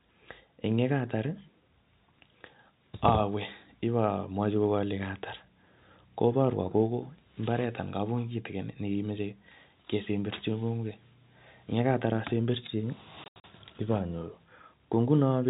Eng yekatar, awee, ipomwochi kogo ale katar. Koborwo kogo mbaret anan kabungui kitikin ne kimeche kesemberchi kokeny. Eng yekatar asemberchi, iponyoru. Ko nguno